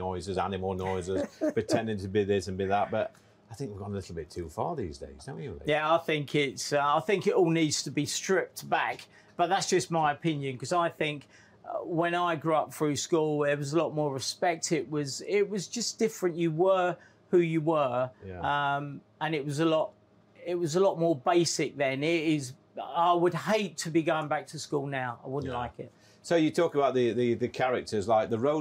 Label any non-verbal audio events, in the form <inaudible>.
noises, animal noises, <laughs> pretending to be this and be that. But I think we've gone a little bit too far these days, don't we? Yeah, I think it's. Uh, I think it all needs to be stripped back. But that's just my opinion because I think when I grew up through school, there was a lot more respect. It was it was just different. You were who you were, yeah. um, and it was a lot. It was a lot more basic then. It is. I would hate to be going back to school now. I wouldn't yeah. like it. So you talk about the, the, the, characters, like the Roland